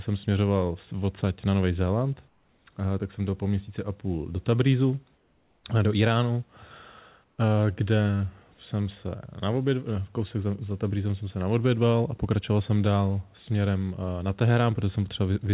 jsem směřoval odsaď na Nový Zéland, a tak jsem dojel po měsíci a půl do Tabrizu, do Iránu, kde jsem se na oběd, kousek za, za Tabrizem jsem se naodbědval a pokračoval jsem dál směrem na Teherán, protože jsem potřeboval